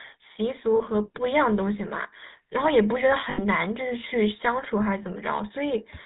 习俗和不一样的东西嘛，然后也不觉得很难，就是去相处还是怎么着，所以